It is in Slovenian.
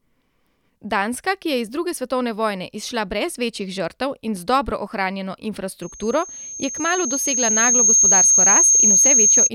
Danska, ki je iz druge svetovne vojne izšla brez večjih žrtev in z dobro ohranjeno infrastrukturo, je kmalu dosegla naglo gospodarsko rast in vse večjo